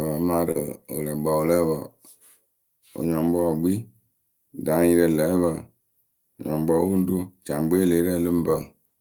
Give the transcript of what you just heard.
amaa rɨ wɨlǝkpǝ wɨ lǝ́ǝ pǝ wǝǝ, wɨnyɔŋkpǝ wɨ kpii danyɩrǝ lǝ́ǝ pǝ wɨnyɔŋkpǝ wɨ ŋ ru jaŋkpeleerǝ lɨŋ pǝ.